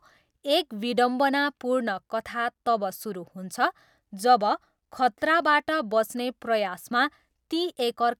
एक विडम्बनापूर्ण कथा तब सुरु हुन्छ जब, खतराबाट बच्ने प्रयासमा, ती